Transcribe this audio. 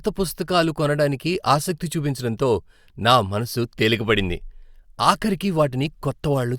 పుస్తకాల కొనడానికి ఆసక్తి చూపించడంతో నా మనసు తేలిక పడింది, ఆఖరికి వాటిని కొత్తవాళ్ళు